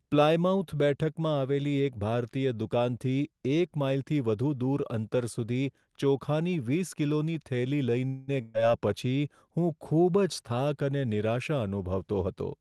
Plymouth બેઠકમાં આવેલી એક ભારતીય દુકાનથી એક માઈલથી વધુ દૂર અંતર સુધી ચોખાની વીસ કિલોની થેલી લઈને ગયા પછી હું ખૂબ જ થાક અને નિરાશા અનુભવતો હતો.